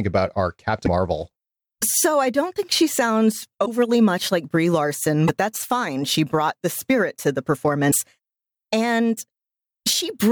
about our Captain Marvel? So I don't think she sounds overly much like Brie Larson, but that's fine. She brought the spirit to the performance. And she brought